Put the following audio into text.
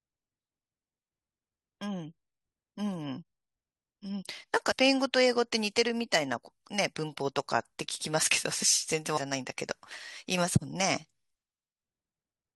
うん、うん。うん、なんかペイン語と英語って似てるみたいなこね、文法とかって聞きますけど、私全然わらないんだけど。言いますもんね。